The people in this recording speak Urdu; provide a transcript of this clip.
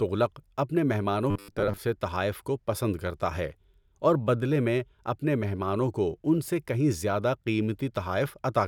تغلق اپنے مہمانوں کی طرف سے تحائف کو پسند کرتا ہے اور بدلے میں اپنے مہمانوں کو ان سے کہیں زیادہ قیمتی تحائف عطا